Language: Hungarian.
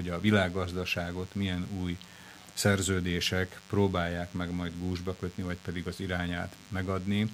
a világgazdaságot milyen új szerződések próbálják meg majd gúzsba kötni, vagy pedig az irányát megadni.